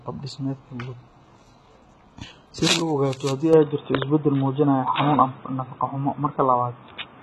qaab-dhismeedka guud, si aad u ogaato haddii ay jirto isbedel muujinaya xanuun ama nafaqo-xumo. Marka labaad,